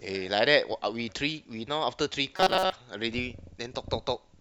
eh like that are we three we now after three card lah already then talk talk talk